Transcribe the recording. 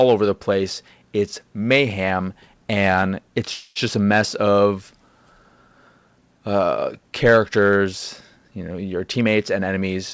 over the place. It's mayhem and it's just a mess of uh, characters, you know, your teammates and enemies